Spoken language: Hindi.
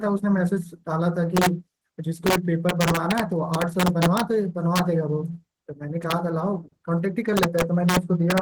था उसने मैसेज डाला था कि जिसको भी पेपर बनवाना है तो आठ सौ में बनवा दे बनवा देगा वो तो मैंने कहा था लाओ कॉन्टेक्ट ही कर लेते हैं तो मैंने उसको दिया